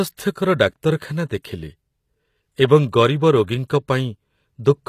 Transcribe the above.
ଅସ୍ୱାସ୍ଥ୍ୟକର ଡାକ୍ତରଖାନା ଦେଖିଲି ଏବଂ ଗରିବ ରୋଗୀଙ୍କ ପାଇଁ